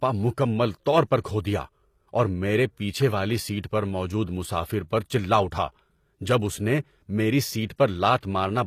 مکمل طور پر کھو دیا اور میرے پیچھے والی سیٹ پر موجود مسافر پر چلا اٹھا جب اس نے میری سیٹ پر لات مارنا